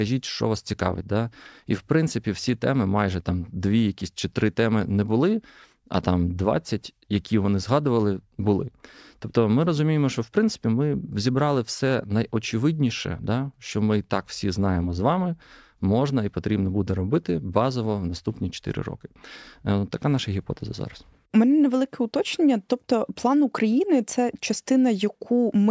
скажіть, що вас цікавить. Да? І в принципі, всі теми, майже там дві якісь чи три теми не були, а там 20, які вони згадували, були. Тобто ми розуміємо, що в принципі ми зібрали все найочевидніше, да, що ми так всі знаємо з вами. Можна і потрібно буде робити базово в наступні 4 роки. Е, така наша гіпотеза зараз. У мене невелике уточнення, тобто план України це частина, яку ми